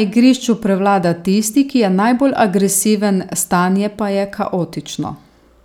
igrišču prevlada tisti, ki je najbolj agresiven, stanje pa je kaotično.